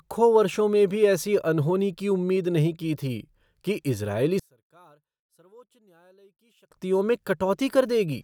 वर्षों में भी ऐसी अनहोनी की उम्मीद नहीं की थी कि इज़रायली सरकार सर्वोच्च न्यायालय की शक्तियों में कटौती कर देगी।